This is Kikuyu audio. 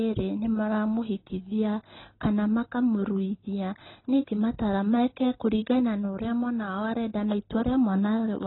ĩrĩ, nĩmaramũhikithia, kana makamũruithia. Niĩ ingĩmatara meke kũringana na ũrĩa mwana wao arenda, na itua rĩa mwana